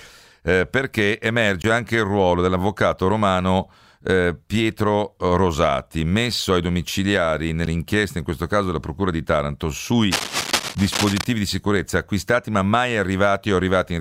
eh, perché emerge anche il ruolo dell'avvocato romano eh, Pietro Rosati, messo ai domiciliari nell'inchiesta, in questo caso della Procura di Taranto, sui dispositivi di sicurezza acquistati ma mai arrivati o arrivati in